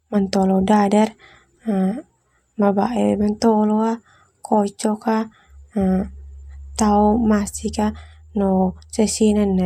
Mantolo dadar mabae mantolo tao masik sesena